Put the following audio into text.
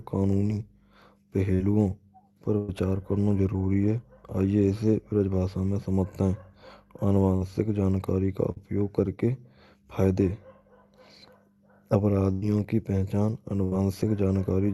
kanuni pahluon per vichar karno jaruri hai aaiae ise braj bhasha mein samajhte hain. Anuwanshik jankari ka upyog karke fayde. Apraadhiyon ki pahchan anuwanshik jankari